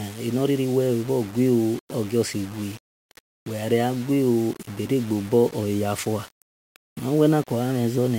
enobho riri we obho gui oo oguo si gui wegha regja gui ooo oguosi gui wegha regha ghi oo ebe re gbe bor oya fua mabuwe na ko gha when zo